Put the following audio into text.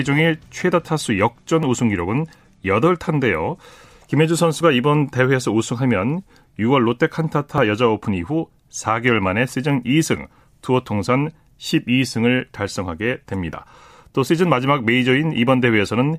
최종일 최다 타수 역전 우승 기록은 8탄데요. 김혜주 선수가 이번 대회에서 우승하면 6월 롯데 칸타타 여자 오픈 이후 4개월 만에 시즌 2승, 투어 통산 12승을 달성하게 됩니다. 또 시즌 마지막 메이저인 이번 대회에서는